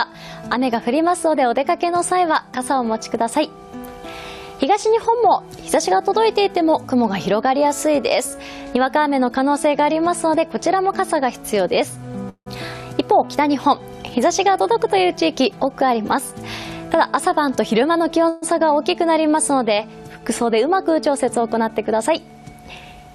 雨が降りますのでお出かけの際は傘をお持ちください東日本も日差しが届いていても雲が広がりやすいですにわか雨の可能性がありますのでこちらも傘が必要です一方北日本日差しが届くという地域多くありますただ朝晩と昼間の気温差が大きくなりますので服装でうまく調節を行ってください